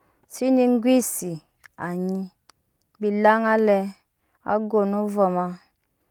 zene go esi anyi bi langale agono ovɔɔ ma